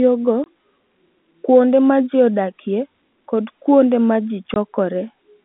tiyogo kuonde ma ji odakie kod kuonde ma ji chokoree.